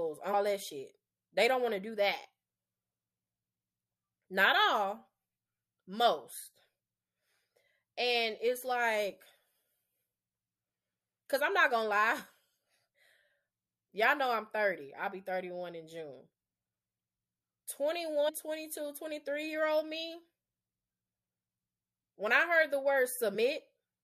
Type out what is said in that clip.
all that shit. They don't want to do that. Not all, most. And it's like, because I'm not going to lie. Y'all know I'm 30. I'll be 31 in June. 21, 22, 23 year old me, when I heard the word submit,